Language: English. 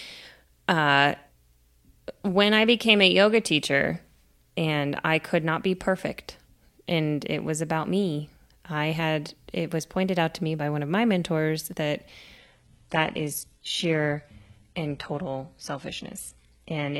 uh, when I became a yoga teacher, and I could not be perfect, and it was about me. I had it was pointed out to me by one of my mentors that that is sheer and total selfishness. And